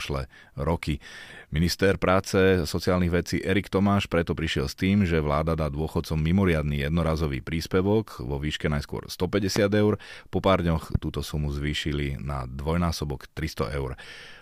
roky. Minister práce sociálnych vecí Erik Tomáš preto prišiel s tým, že vláda dá dôchodcom mimoriadný jednorazový príspevok vo výške najskôr 150 eur. Po pár dňoch túto sumu zvýšili na dvojnásobok 300 eur.